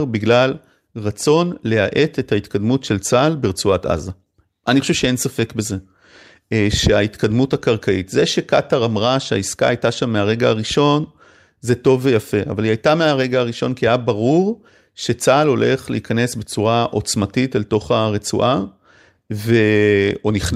בגלל רצון להאט את ההתקדמות של צה"ל ברצועת עזה. אני חושב שאין ספק בזה. אה, שההתקדמות הקרקעית, זה שקטאר אמרה שהעסקה הייתה שם מהרגע הראשון, זה טוב ויפה, אבל היא הייתה מהרגע הראשון כי היה ברור שצה"ל הולך להיכנס בצורה עוצמתית אל תוך הרצועה, ו... או נכנס